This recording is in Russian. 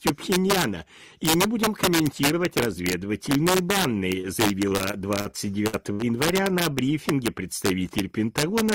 Пхеньяна и не будем комментировать разведывательные данные, заявила 29 января на брифинге представитель Пентагона